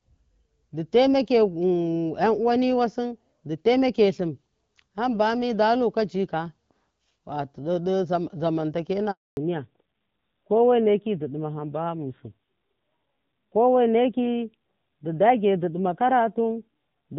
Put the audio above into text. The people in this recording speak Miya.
du taimake yan’uwa niwasi du taimalin hamba mida luka jika wato zamantakewa na duniya ko weneki du duma hamba yamusu koweneki du dage du ɗuma karatu du